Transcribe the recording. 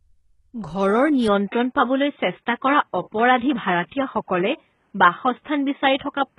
ঘৰৰ নিয়ন্ত্ৰণ পাবলৈ চেষ্টা কৰা অপৰাধী ভাৰাতীয়াসকলে বাসস্থান বিচাৰি থকা